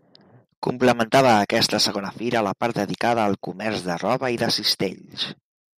Complementava aquesta segona fira la part dedicada al comerç de roba i de cistells.